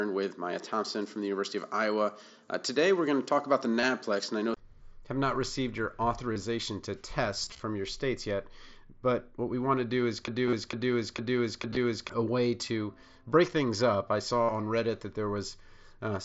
with Maya Thompson from the University of Iowa. Uh, today, we're going to talk about the Naplex, and I know have not received your authorization to test from your states yet, but what we want to do is kind a way to break things up. I saw on Reddit that there was uh,